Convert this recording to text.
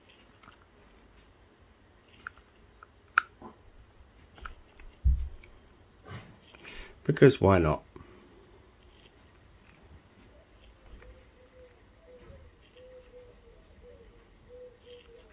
because why not?